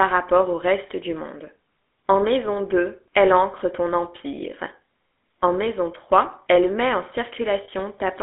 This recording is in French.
par rapport au reste du monde. En maison 2, elle ancre ton empire. En maison 3, elle met en circulation ta